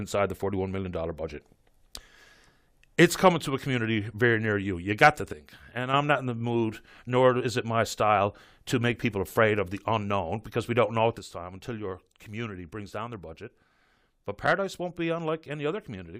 inside the $41 million budget it's coming to a community very near you. You got to think. And I'm not in the mood, nor is it my style to make people afraid of the unknown because we don't know at this time until your community brings down their budget. But Paradise won't be unlike any other community